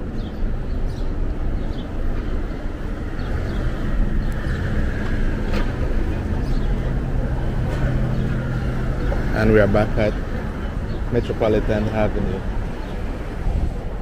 we are back at Metropolitan Avenue.